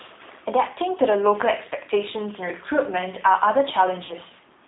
adapting to the local expectations and recruitment are other challenges